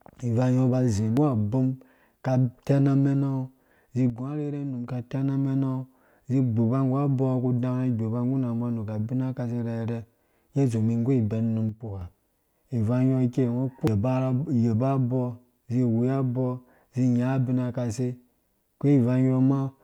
ivãng yɔ ngɔ ba zĩ gũ ambom ka tɛn amɛnãngɔ gũ arerhunum ka tẽn amɛnangɔ gũ arerhunum ka tɛn amɛnangɔ gbuba nggu abɔ ngɔ ku dãrhũngɔ gbuba nggu mbɔ nuku abina kase arɛrɛ ngeya tsu nĩ gũ ĩbɛn num kuha ivang yɔ ikei ngɔ yeba abo zĩ wei abɔ nũ nyã abinakase abɔ